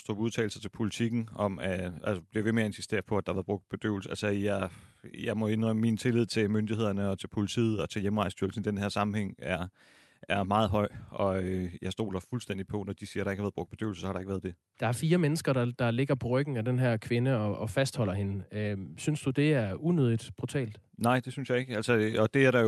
Avnstrup udtalte sig til politikken om, at altså, blev ved med at insistere på, at der har været brugt bedøvelse. Altså, jeg, jeg må indrømme, min tillid til myndighederne og til politiet og til hjemrejsstyrelsen i den her sammenhæng er er meget høj, og øh, jeg stoler fuldstændig på, når de siger, at der ikke har været brugt bedøvelse, så har der ikke været det. Der er fire mennesker, der, der ligger på ryggen af den her kvinde og, og fastholder hende. Øh, synes du, det er unødigt brutalt? Nej, det synes jeg ikke. Altså, øh, og det er der